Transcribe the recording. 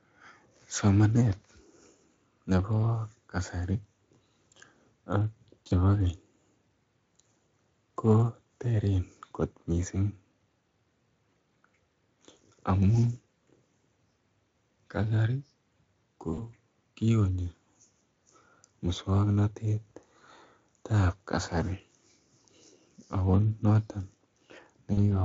somanet nebo kasari ak chebo keny ko teren kot mising amun kasari ko kikonyo musongnotet ap kasari ako noton nekikowal